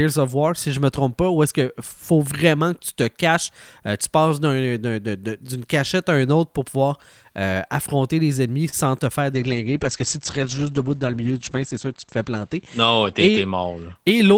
Gears of War, si je me trompe pas, ou est-ce que faut vraiment que tu te caches, euh, tu passes d'une cachette à une autre pour pouvoir euh, affronter les ennemis sans te faire déglinguer parce que si tu restes juste debout dans le milieu du chemin, c'est sûr que tu te fais planter. Non, t'es mort. Et l'autre